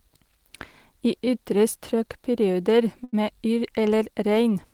I ytre strøk perioder med yr eller regn.